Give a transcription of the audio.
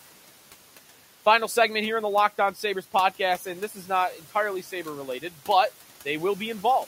Final segment here in the Locked On Sabres podcast, and this is not entirely Sabre related, but they will be involved.